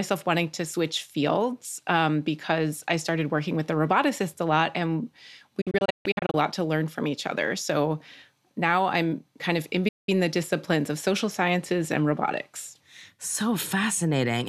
myself wanting to switch fields um, because I started working with the roboticist a lot. And we realized we had a lot to learn from each other. So now I'm kind of in between the disciplines of social sciences and robotics so fascinating.